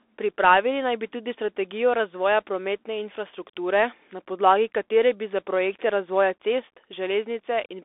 Pripravili naj bi tudi strategijo razvoja prometne infrastrukture, na podlagi katere bi za projekte razvoja cest, železnice in